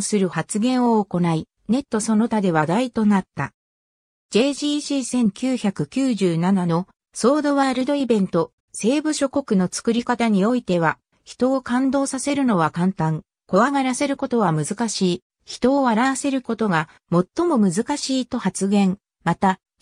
する発言を行い、ネットその他で話題となった。JGC1997 のソードワールドイベント、西部諸国の作り方においては、人を感動させるのは簡単、怖がらせることは難しい、人を笑わせることが最も難しいと発言。また、